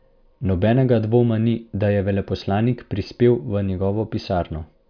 Nobenega dvoma ni, da je veleposlanik prispel v njegovo pisarno.